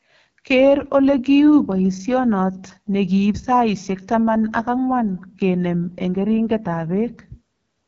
Keer olekiu boisionot ne kiib saisiek taman ak ang'wan kenem eng keringetab beek .